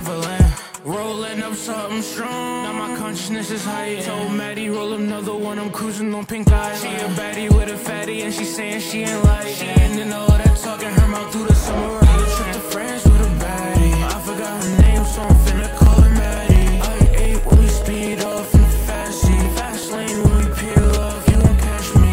Neverland Rolling up something strong Now my consciousness is high Told Maddie roll another one I'm cruising on pink eyes. She a baddie with a fatty and she saying she ain't like She ain't in all that talk